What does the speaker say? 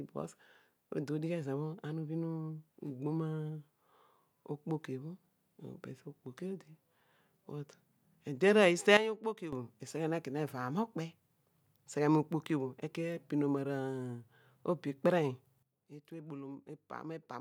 eedi ibhin ezo meela bho pezo okooki odi ede arooy iteeny okpoki bho iseghe neki nevaam okpa, eseghe mi ikpoki eki eseghe moobo ekperen atu obolom epam